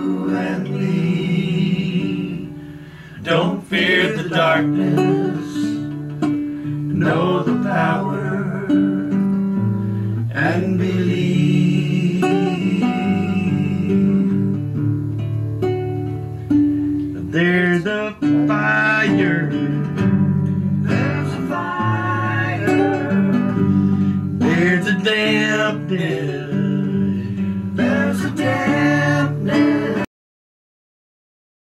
and me. Don't fear the darkness, know the power, and believe. There's a fire. There's a fire. There's a damn